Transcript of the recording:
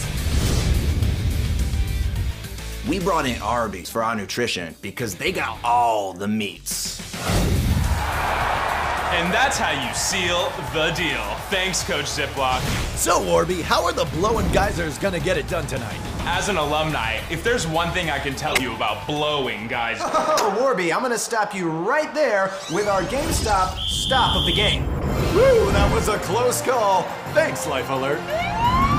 We brought in Arby's for our nutrition because they got all the meats. And that's how you seal the deal. Thanks, Coach Ziploc. So, Orby, how are the blowing geysers gonna get it done tonight? as an alumni, if there's one thing I can tell you about blowing, guys. Oh, Warby, I'm gonna stop you right there with our GameStop stop of the game. Woo, that was a close call. Thanks, Life Alert.